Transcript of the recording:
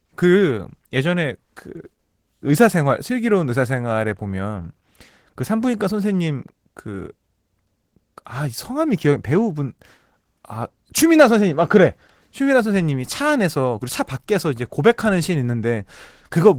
그 예전에 그 의사 생활 슬기로운 의사 생활에 보면 그 산부인과 선생님 그 아 성함이 기억 배우분 아 추미나 선생님 아 그래 추미나 선생님이 차 안에서 그리고 차 밖에서 이제 고백하는 씬 있는데 그거